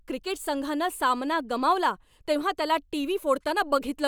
cricket संघानं सामना गमावला तेव्हा त्याला टीव्ही फोडताना बघितलं